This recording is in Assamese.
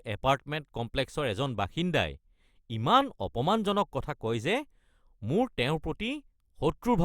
এপাৰ্টমেণ্ট কমপ্লেক্সৰ এজন বাসিন্দাই ইমান অপমানজনক কথা কয় যে মোৰ তেওঁৰ প্ৰতি শত্ৰুৰ